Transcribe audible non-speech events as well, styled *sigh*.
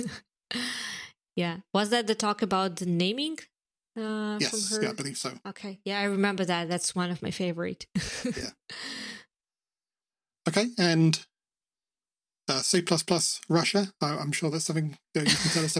*laughs* Yeah. Was that the talk about the naming? Uh, yes, yeah, I believe so. Okay. Yeah, I remember that. That's one of my favorite. *laughs* yeah. Okay, and uh, C++ Russia. I, am sure that's something that you can tell us